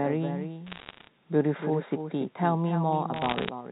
a very beautiful city tell me more about it